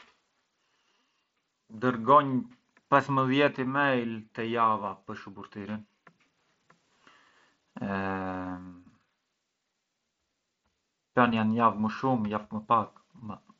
Dërgonj pes e më dhjetë email te java për shuburtirën e pran javë më shumë, javë më pak…